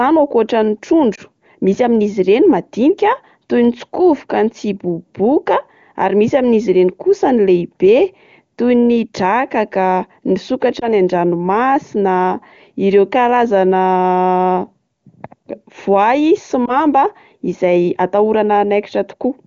rano ankoatra ny trondro. Misy amin'izy ireny madinika toy: ny tsikovoka, ny tsiboboka, ary misy amin'izy ireny kosa ny lehibe toy: ny drakaka, ny sokatra any andranomasina, ireo karazana voay sy mamba izay atahorana anaikitra tokoa.